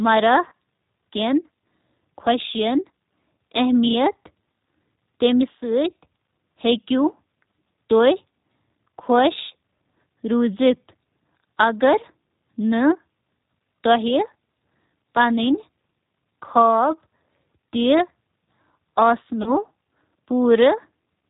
پیٚٹھ عمل